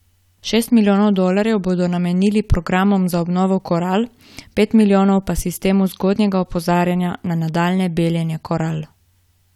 Šest milijonov dolarjev bodo namenili programom za obnovo koral, pet milijonov pa sistemu zgodnjega opozarjanja na nadaljnje beljenje koral.